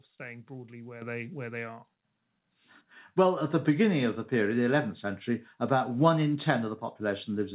of staying broadly where they where they are? Well, at the beginning of the period, the 11th century, about one in 10 of the population lives